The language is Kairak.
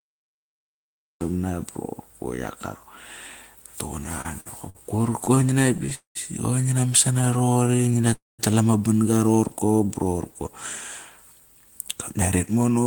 saram na ngu tuqun naqa koir ngina bisi. Qoir ngina masana roqori ngina tal ama ban-ga rorko ba rorko. Nakop ngia ret mono